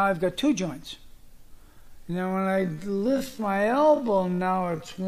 I've got two joints. Now when I lift my elbow, now it's